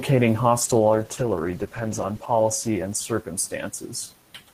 locating hostile artillery depends on policy and circumstances.